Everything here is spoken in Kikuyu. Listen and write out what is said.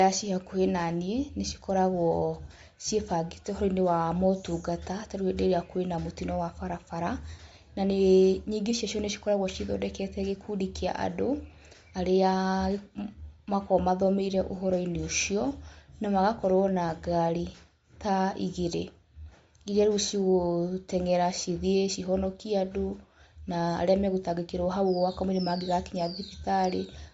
ciĩ hakuhĩ na niĩ nĩ cikoragwo ciĩbangĩte ũhoro-inĩ wa motungata tarĩu rĩrĩa kwĩna mũtino wa barabara na nyingĩ ciacio nĩ cikoragwo cithondekete gĩkundi kĩa andũ arĩa makoragwo mathomeire ũhoro-inĩ ũcio na magakorwo na ngari ta igĩrĩ iria rĩu cigũteng'era cithiĩ cihonokie andũ na arĩa megũtangĩkĩrwo hau ũguo kamũira mangĩgakinya thibitarĩ,